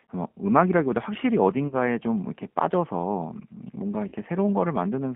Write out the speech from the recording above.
뭐, 음악이라기보다 확실히 어딘가에 좀 이렇게 빠져서 뭔가 이렇게 새로운 거를 만드는